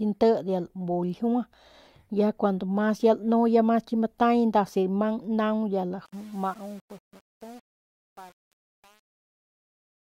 nti ya nda lamu ljiua ya cuando ya mas ki matay si mang nda naung ya lamaau latu lapal kante lamiñ